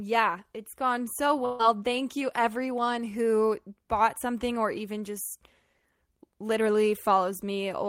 yeah, it's gone so well. Thank you everyone who bought something or even just literally follows me